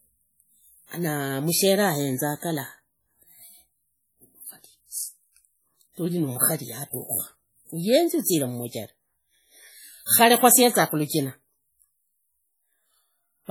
anaa mushere haenzaa galaa avora hee nimukhari, avori nimukhari yadhukuha, ayenzii, yuzire mumujera, khare kwasieza mulujina